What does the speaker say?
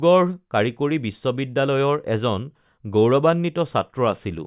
কাৰিকৰী বিশ্ববিদ্যালয়ৰ এজন গৌৰৱান্বিত ছাত্ৰ আছিলো